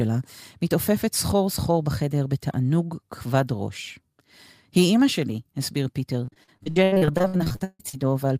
שלה, מתעופפת סחור סחור בחדר בתענוג כבד ראש. היא אימא שלי, הסביר פיטר, וג'יין ירדה ונחתה לצידו, ועל